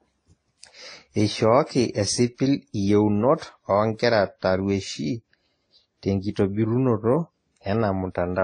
Eishooki esipil iyeunot oonkera tarueshi tenkitobirunoto ena mtandao